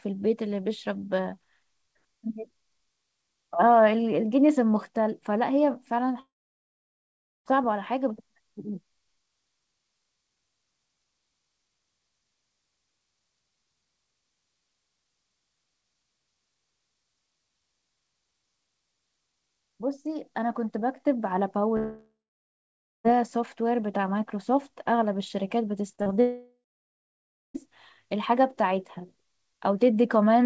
في البيت اللي بيشرب آه، اه ال- الجنس المختل فلا هي فعلا صعبة ولا حاجة بصي انا كنت بكتب على باور ده سوفت وير بتاع مايكروسوفت اغلب الشركات بتستخدمه الحاجه بتاعتها او تدي كوماندز